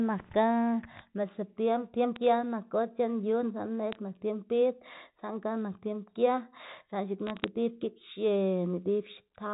nakga mëꞌ setiembr tiemb gia nak tiemb c̲h̲eꞌn yuná saꞌnde neꞌg nak tiemb bidz saꞌn ga nak tiemb gia zaꞌ x̱iꞌk nak idib gikxen, idib xtat